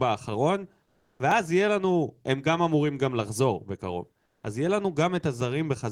באחרון, ואז יהיה לנו, הם גם אמורים גם לחזור בקרוב. אז יהיה לנו גם את הזרים